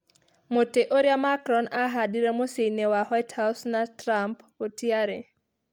Mũtĩ ũrĩa Macron aahaandire mũciĩ-inĩ wa White House na Trump gũtiarĩ